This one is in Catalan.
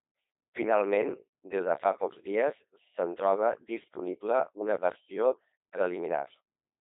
Finalment, des de fa pocs dies se'n troba disponible una versió preliminar.